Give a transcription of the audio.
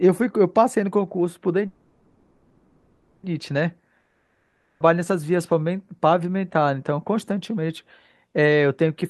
eu fui, eu passei no concurso pro DENIT, né? trabalho nessas vias pavimen- pavimentadas, então constantemente eh, eu tenho que